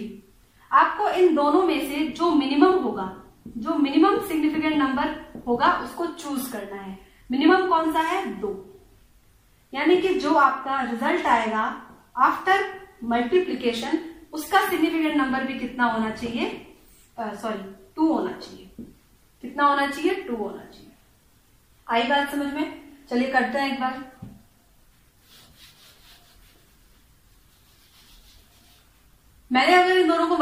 आपको इन दोनों में से जो मिनिमम होगा जो मिनिमम सिग्निफिकेंट नंबर होगा उसको चूज करना है मिनिमम कौन सा है दो यानी कि जो आपका रिजल्ट आएगा आफ्टर मल्टीप्लीकेशन उसका सिग्निफिकेंट नंबर भी कितना होना चाहिए सॉरी टू होना चाहिए कितना होना चाहिए टू होना चाहिए आई बात समझ में चलिए करते हैं एक बार मैंने अगर इन दोनों को